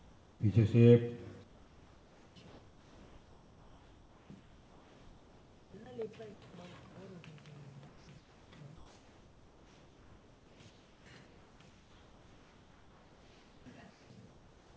पीछे से